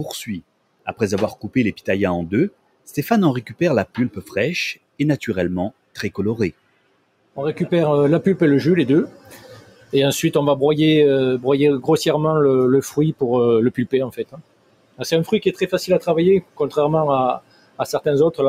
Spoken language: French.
poursuit. Après avoir coupé les pitayas en deux, Stéphane en récupère la pulpe fraîche et naturellement très colorée. On récupère la pulpe et le jus, les deux. Et ensuite, on va broyer, euh, grossièrement le, fruit pour euh, le pulper en fait. Hein. Ah, c'est un fruit qui est très facile à travailler, contrairement à, certains autres. La